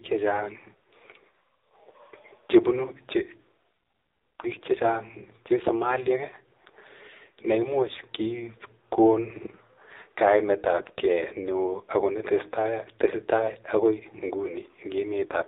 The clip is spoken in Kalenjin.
che chang' che somaliek ne imuch kikon kaimet ap gei ako ne tese tai akoi inguni eng' emet ap